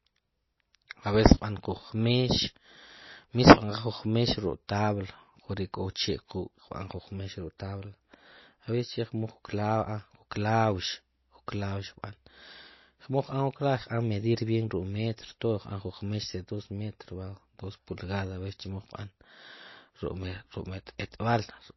A veces qb'an juq mex, mismo qb'anqaj juq mex ruk' tabla, ajk'ori' k'o che' quk', qb'an juq mex ruk' tabla a veces che qmul ju clavo, ju klawx, chemo qb'an ruk' klawx, qb'an medir bien ruk' metro todo qb'an juq mex che de dos metros, dos pulgadas, a veces chemo qb'an ruk' metro, etb'al rb'i,